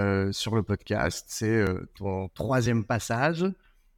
sur le podcast. C'est euh, ton troisième passage.